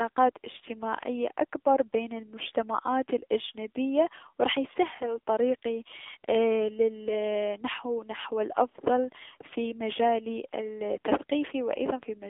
علاقات اجتماعية اكثر بين المجتمعات الأجنبية و راح يسهل طريقي ايي- لل نحو نحو الأفضل في مجالي التثقيفي و ايضا في